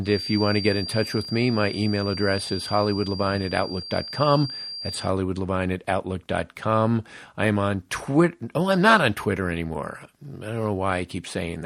if you want to get in touch with me, my email address is hollywoodlevine at outlook.com. That's hollywoodlevine at outlook.com. I am on Twitter. Oh, I'm not on Twitter anymore. I don't know why I keep saying